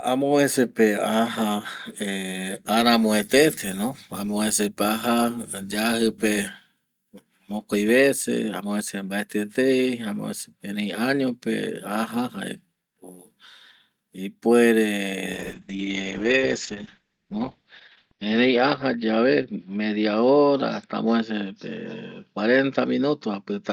Amovese pe aja ˂hesitation˃ aramuetete amovese pe aja yaji pe mokoi vese amovese pe mbaeti etei erei año pe aja va ipuere diez veces erei aja yave media hora hasta amovese pe cuarenta minutos apita